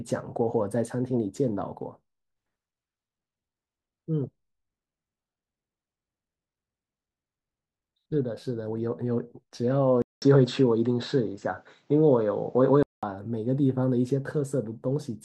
讲过或者在餐厅里见到过。嗯。是的，是的，我有有，只要有机会去，我一定试一下，因为我有我我有把每个地方的一些特色的东西